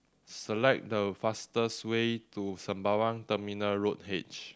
select the fastest way to Sembawang Terminal Road H